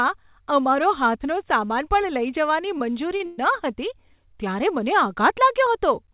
અમારો હાથનો સામાન પણ લઈ જવાની મંજૂરી ન હતી ત્યારે મને આઘાત લાગ્યો હતો.